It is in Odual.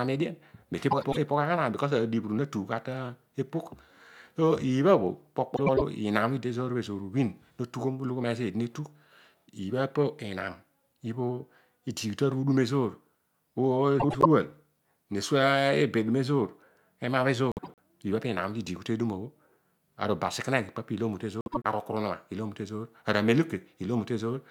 edian because alibhuu natugh gha tepogh ibha bho pi inam olo idi tezoor olo ezor uloghom ezo eedine tugh tchighu tara edun ezor, odual nesuo obedum ezor emabho ezor ibha pinam obho idiighu tedum o. Ara obasikemegh ipa bho piiloo yogh mu ezoor ara ikurunum ipa ilooy tezoor ara emeluke ilomu tezoor